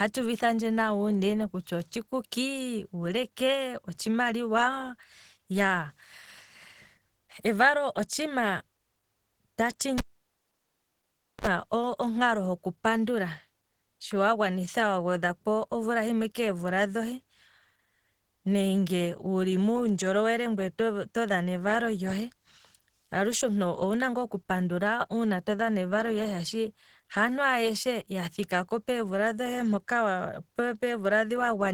ohatshi uvithandje nawa uunene, kutya otshikuki, uuleke, otshimaliwa, iyaaa, evalo otshiima tatshi ho onkalo hoku pandula sho wagwanitha, wa gwedhako omvula himwe keevula dhohe, nenge wuli muundjolowele ngweye oto dhana evalo lyohe, alushe owuna ngaa oku pandula todhana evalo lyohe shaashi, haantu ayeshe ya thikapo peevula dhohe mpoka, peevula dhi wa